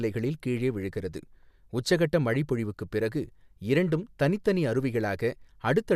படிநிலைகளில் கீழே விழுகிறது, உச்சகட்ட மழை பொழிவுக்குப் பிறகு இரண்டும் தனித்தனி அருவிகளாக அடுத்தடுத்து